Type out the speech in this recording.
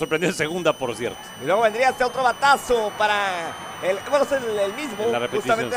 sorprendió en segunda, por cierto. Y luego vendría este otro batazo para el. el, mismo. justamente